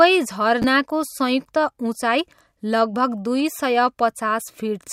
झरनाको संयुक्त उचाइ लगभग दुई सय पचास फिट